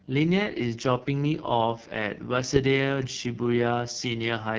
lynnette is dropping me off at Waseda Shibuya Senior High